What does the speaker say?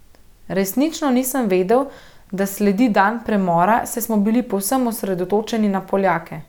Resnično nisem vedel, da sledi dan premora, saj smo bili povsem osredotočeni na Poljake.